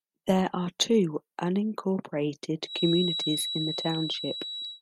There are two unincorporated communities in the township.